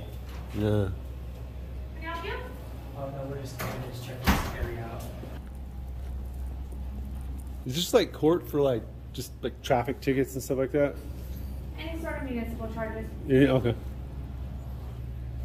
No. Can I help you? Oh, no, we're just, we're just checking this area out. Is this like court for like, just like traffic tickets and stuff like that? Any sort of municipal charges. Yeah, okay.